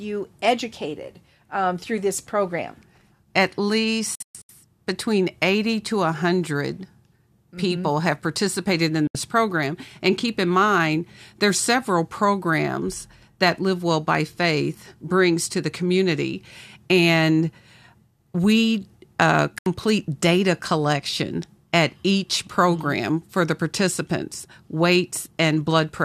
you educated um, through this program? At least between 80 to 100 Mm-hmm. people mm-hmm. have participated in this program. And keep in mind, there's several programs that Live Well by Faith brings to the community. And we uh, complete data collection at each mm-hmm. program for the participants weights and blood